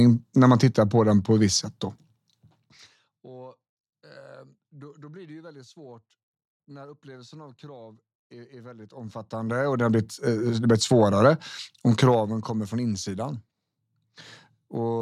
när man tittar på den på ett visst sätt. Då. Och Eh, då, då, blir det ju väldigt svårt när upplevelsen av krav är, är väldigt omfattande och det har, blivit, eh, det har blivit svårare om kraven kommer från insidan. Och